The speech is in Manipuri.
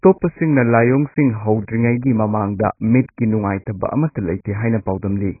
ꯑꯇꯣꯞꯄꯁꯤꯡꯅ ꯂꯥꯏꯑꯣꯡꯁꯤꯡ ꯍꯧꯗ꯭ꯔꯤꯉꯩꯒꯤ ꯃꯃꯥꯡꯗ ꯃꯤꯠꯀꯤ ꯅꯨꯡꯉꯥꯢꯇꯕ ꯑꯃꯠꯇ ꯂꯩꯇꯦ ꯍꯥꯏꯅ ꯄꯥꯎꯗꯝꯂꯤ꯫